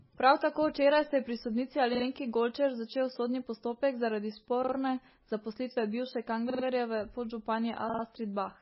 Prav tako včeraj se je pri sodnici Alenki Golčer začel sodni postopek zaradi sporne zaposlitve bivše Kanglerjeve podžupanje Astrid Bah.